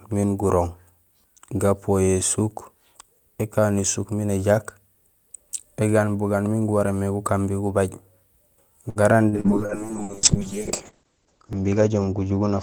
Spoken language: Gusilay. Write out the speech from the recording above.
miin gurooŋ, gapooy ésuk, ékaan ésuk miin éjak, égaan bugaan min guwaréén mé gukaan imbi gubaj, garandéén bugaan miin guŋéés gujéék imbi gajoom guju